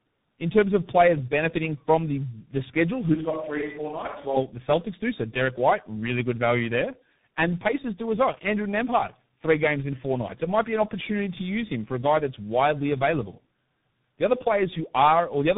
In terms of players benefiting from the the schedule, who's got three and four nights? Well, the Celtics do. So Derrick White, really good value there, and the Pacers do as well. Andrew Nembhard, three games in four nights. It might be an opportunity to use him for a guy that's widely available. The other players who are, or the other